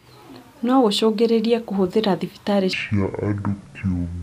Nogũcũngĩrĩrie kũhũthĩra thibitarĩ cia andũ kĩũmbe